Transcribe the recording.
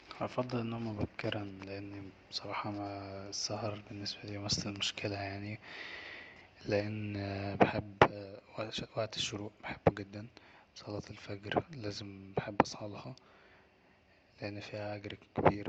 افضل النوم مبكرا لاني بصراحة السهر بالنسبالي يمثل مشكلة يعني لامي بحب وقت الشروق يعني بحبه جدا صلاة الفجر لا بحب اصليها لان فيها اجر كبير